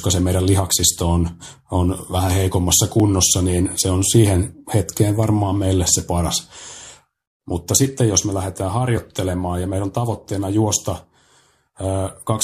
se meidän lihaksisto on, on vähän heikommassa kunnossa, niin se on siihen hetkeen varmaan meille se paras. Mutta sitten jos me lähdetään harjoittelemaan ja meidän on tavoitteena juosta ö, kaksi